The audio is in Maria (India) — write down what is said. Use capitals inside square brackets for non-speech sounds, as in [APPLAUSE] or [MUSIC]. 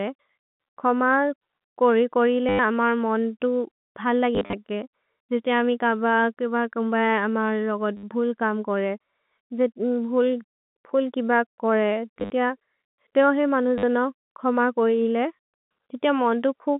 खम कोरि कोरि इले अमर् मोन्तु भल् लगि थके। जे ते अमि कबक् एब केम्ब एब अमर् रोगत् भुल् कम् कोरे। जे [HESITATION] भुल् किबक् कोरे। ते अहे मनु जोनो खम कोरि इले। ते ते मोन्तु खुब्